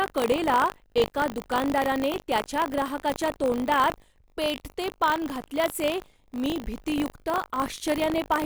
कडेला एका दुकानदाराने त्याच्या ग्राहकाच्या तोंडात पेटते पान घातल्याचे मी भीतीयुक्त आश्चर्याने